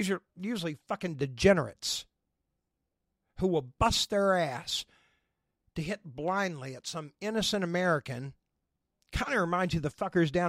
These are usually fucking degenerates who will bust their ass to hit blindly at some innocent American. Kind of reminds you of the fuckers down